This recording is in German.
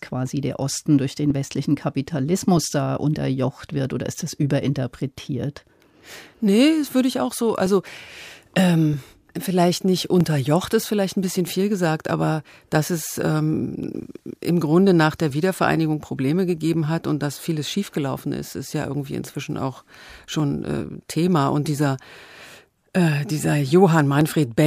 quasi der Osten durch den westlichen Kapitalismus da unterjocht wird oder ist das überinterpretiert? Nee, das würde ich auch so, also ähm Vielleicht nicht unterjocht ist vielleicht ein bisschen viel gesagt, aber dass es ähm, im Grunde nach der Wiedervereinigung Probleme gegeben hat und dass vieles schiefgelaufen ist, ist ja irgendwie inzwischen auch schon äh, Thema. Und dieser äh, dieser Johann Manfred